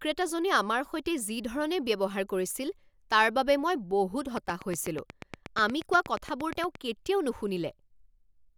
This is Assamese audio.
বিক্ৰেতাজনে আমাৰ সৈতে যি ধৰণে ব্যৱহাৰ কৰিছিল তাৰ বাবে মই বহুত হতাশ হৈছিলোঁ, আমি কোৱা কথাবোৰ তেওঁ কেতিয়াও নুশুনিলে।